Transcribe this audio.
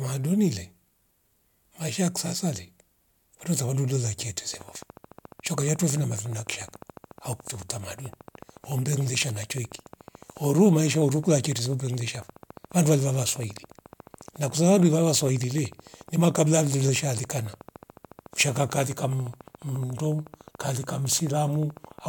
Tamaduni le maisha ya kisasa le watuza zawolule zakiete saivofu shoka yatweve vina mavina kishka au kuto utamaduni homberu ndisha nachuiki horu maisha horu kula cheti zumbe nglishavo vandu walliwavava swahili na kusava dwivava swahile ni makabila lilwe shaalikana mshanga kaalika m- mndou kalika msilamu au